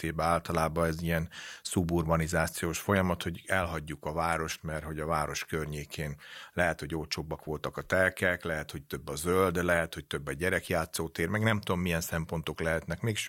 általában ez ilyen szuburbanizációs folyamat, hogy elhagyjuk a várost, mert hogy a város környékén lehet, hogy olcsóbbak voltak a telkek, lehet, hogy több a zöld, de lehet, hogy több a gyerekjátszótér, meg nem tudom milyen szempontok lehetnek, még